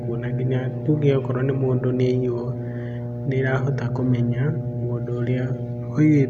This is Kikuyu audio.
Na nginya tuge okorwo mũndũ nĩ aiywo nĩ ĩrahoa kũmenya mũndũ ũrĩa wiyĩte